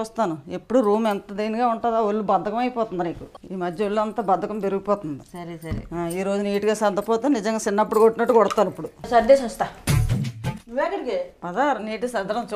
తీసుకొస్తాను ఎప్పుడు రూమ్ ఎంత దేనిగా ఉంటుందో ఒళ్ళు బద్ధకం అయిపోతుంది నీకు ఈ మధ్య ఒళ్ళు అంతా బద్ధకం పెరిగిపోతుంది సరే సరే ఈ రోజు నీట్గా సర్దపోతే నిజంగా చిన్నప్పుడు కొట్టినట్టు కొడతాను ఇప్పుడు సర్దేసి వస్తా మదర్ నీటి సర్దడం